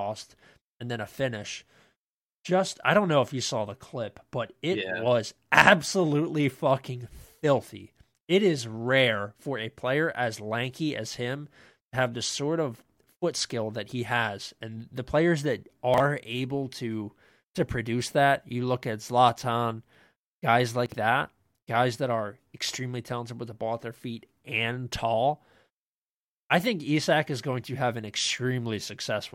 across, and then a finish. Just, I don't know if you saw the clip, but it yeah. was absolutely fucking filthy. It is rare for a player as lanky as him to have the sort of foot skill that he has, and the players that are able to to produce that, you look at Zlatan, guys like that, guys that are extremely talented with the ball at their feet and tall. I think Isak is going to have an extremely successful